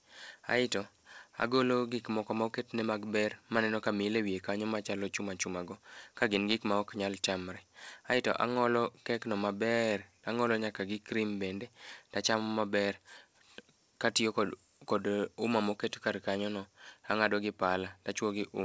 ae to agolo gik moko moket ne gi mag ber mamil e wiye kanyo machalo chumachuma go ka ok gin gik ma ok nyal chamre kae tang'olo kek no maber kae to ang'olo nyaka gi cream bende tachamo maber katieko kod huma moket kar kanyo no tang'ado gi palano ta chwo gi